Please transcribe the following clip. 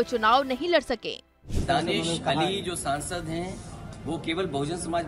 चुनाव नहीं लड़ सके दानिश अली जो सांसद हैं वो केवल बहुजन समाज